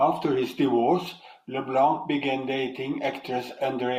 After his divorce, LeBlanc began dating actress Andrea